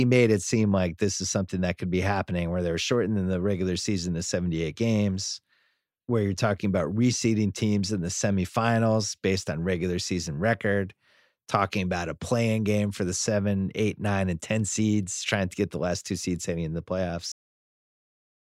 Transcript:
made it seem like this is something that could be happening where they're shortening the regular season to 78 games, where you're talking about reseeding teams in the semifinals based on regular season record talking about a playing game for the seven, eight, nine, and 10 seeds, trying to get the last two seeds heading in the playoffs,